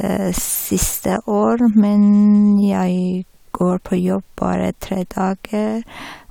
siste år, men jeg går på jobb bare tre dager